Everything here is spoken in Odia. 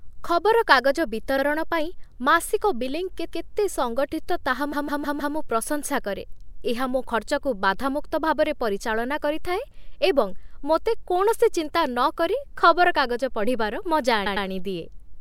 ଖବରକାଗଜ ବିତରଣ ପାଇଁ ମାସିକ ବିଲିଂ କେତେ ସଙ୍ଗଠିତ ତାହା ମୁଁ ପ୍ରଶଂସା କରେ ଏହା ମୋ ଖର୍ଚ୍ଚକୁ ବାଧାମୁକ୍ତ ଭାବରେ ପରିଚାଳନା କରିଥାଏ ଏବଂ ମୋତେ କୌଣସି ଚିନ୍ତା ନକରି ଖବରକାଗଜ ପଢ଼ିବାର ମଜା ଆଣିଦିଏ